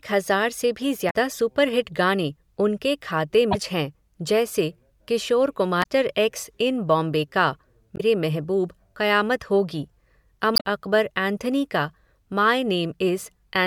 हज़ार से भी ज़्यादा सुपरहिट गाने, उनके खाते दर्ज हैं, जैसे, Kishore Kumar mister X in Bombay का, मेरे महबूब क़यामत होगी, अमर अक़बर एंथोनी का, माय नेम इज़